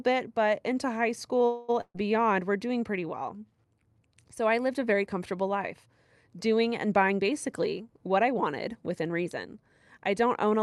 bit, but into high school and beyond, we're doing pretty well. So I lived a very comfortable life, doing and buying basically what I wanted within reason. I don't own a